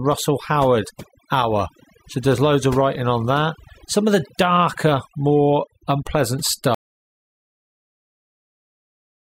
Russell Howard Hour. So there's loads of writing on that. Some of the darker, more unpleasant stuff